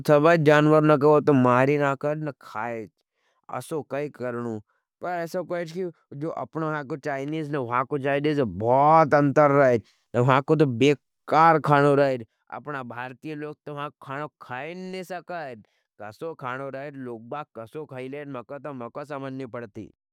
सबज जानवर नहीं कहो, तो मारी न कर, कसो खाणो रहे। लोगबाग कसो खाईले रहे, मकट मकट समननी पड़ती।